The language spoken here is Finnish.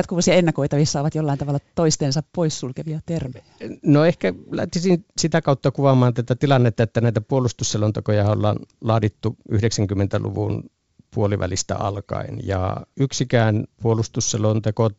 jatkuvuus ja ennakoitavissa ovat jollain tavalla toistensa poissulkevia termejä? No ehkä lähtisin sitä kautta kuvaamaan tätä tilannetta, että näitä puolustusselontakoja ollaan laadittu 90-luvun puolivälistä alkaen. Ja yksikään puolustusselonteko